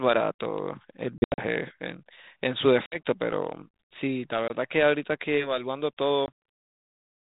barato el viaje en, en su defecto, pero sí, la verdad que ahorita que evaluando todo,